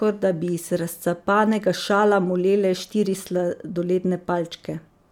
da bi iz razcapanega šala molele štiri sladoledne palčke.